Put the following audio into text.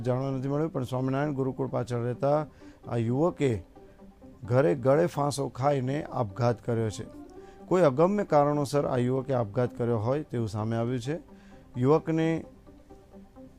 જાણવા નથી મળ્યું પણ સ્વામિનારાયણ ગુરુકુળ પાછળ રહેતા આ યુવકે ઘરે ગળે ફાંસો ખાઈને આપઘાત કર્યો છે કોઈ અગમ્ય કારણોસર આ યુવકે આપઘાત કર્યો હોય તેવું સામે આવ્યું છે યુવકને